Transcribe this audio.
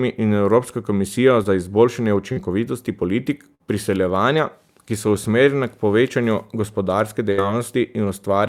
in Evropsko komisijo za izboljšanje učinkovitosti politik priseljevanja, ki so usmerjene k povečanju gospodarske dejavnosti in ustvarjanju